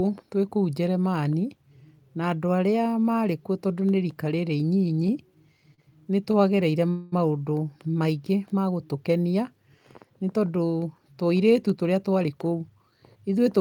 twĩkũu Jeremani na andũ arĩa marĩ kuo tondũ nĩ rĩka rĩrĩ ĩnyinyi nĩtwagereire maũndũ maingĩ magũtũkenia nĩ tondũ tũirĩtu tũrĩa twarĩ kũu, ithuĩ